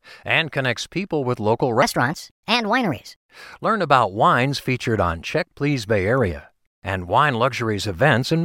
and connects people with local restaurants and wineries. Learn about wines featured on Check Please Bay Area and Wine Luxury's events and